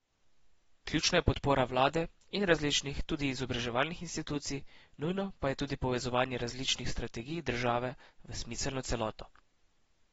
Ključna je podpora vlade in različnih, tudi izobraževalnih institucij, nujno pa je tudi povezovanje različnih strategij države v smiselno celoto.